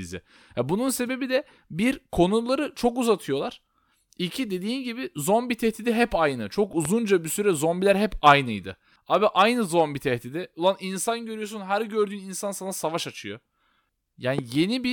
dizi. Ya bunun sebebi de bir konuları çok uzatıyorlar. İki dediğin gibi zombi tehdidi hep aynı. Çok uzunca bir süre zombiler hep aynıydı. Abi aynı zombi tehdidi. Ulan insan görüyorsun her gördüğün insan sana savaş açıyor. Yani yeni